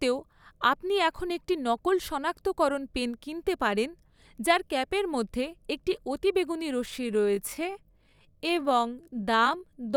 আপনি এখন একটি নকল শনাক্তকরণ পেন কিনতে পারেন যার ক্যাপের মধ্যে একটি অতিবেগুনি রশ্মি রয়েছে এবং দাম